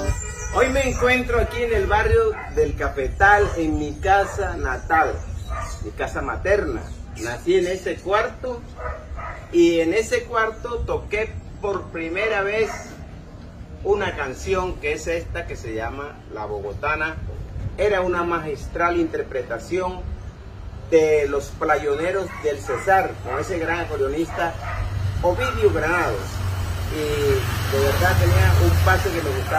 Hoy me encuentro aquí en el barrio del Capital, en mi casa natal, mi casa materna. Nací en ese cuarto y en ese cuarto toqué por primera vez una canción que es esta que se llama La Bogotana. Era una magistral interpretación de los playoneros del César, con ese gran acordeonista Ovidio Granados. Y de verdad tenía un paso que me gustaba